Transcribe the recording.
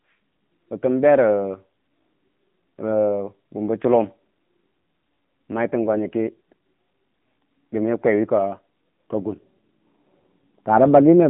kə kən berə bum bə chulum maitən go nyəkə gəmmi kwaiwi ka, gum kare baggi